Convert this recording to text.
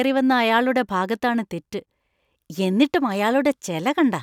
വന്ന അയാളുടെ ഭാഗത്താണ് തെറ്റ്; എന്നിട്ടും അയാളുടെ ചെല കണ്ടാ!